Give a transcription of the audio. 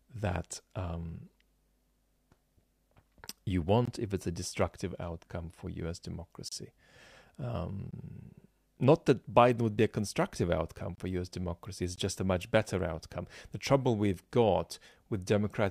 that. Um, you want if it's a destructive outcome for US democracy. Um, not that Biden would be a constructive outcome for US democracy, it's just a much better outcome. The trouble we've got with democratic